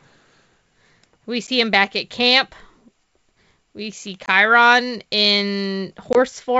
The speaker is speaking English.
We see him back at camp. We see Chiron in horse form